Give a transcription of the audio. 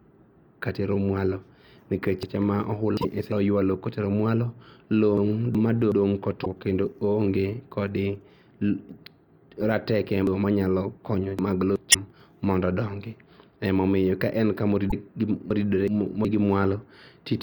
katero mwalo nikech e seche ma oula oyua loo kotero mualo loo madong' dong' kotuo kendo oonge kod rateke mag loo manyalo konyo cham mondo odongi emomiyo ka en kumoridore gi mwalo